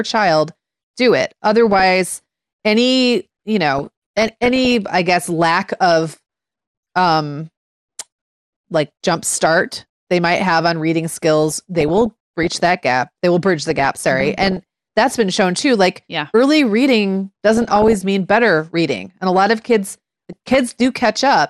child, do it. Otherwise, any, you know, and any I guess lack of um like jump start they might have on reading skills, they will breach that gap. They will bridge the gap, sorry. Mm-hmm. And that's been shown too. Like yeah. early reading doesn't always mean better reading. And a lot of kids kids do catch up.